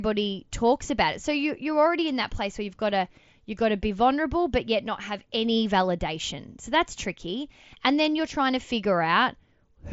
everybody talks about it. So you you're already in that place where you've got to you've got to be vulnerable but yet not have any validation. So that's tricky. And then you're trying to figure out